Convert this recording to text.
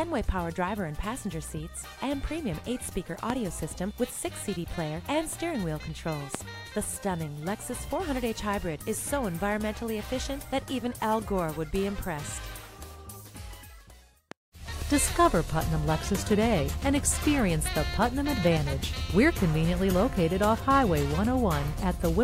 10-way power driver and passenger seats, and premium 8-speaker audio system with 6-CD player and steering wheel controls. The stunning Lexus 400h hybrid is so environmentally efficient that even Al Gore would be impressed. Discover Putnam Lexus today and experience the Putnam Advantage. We're conveniently located off Highway 101 at the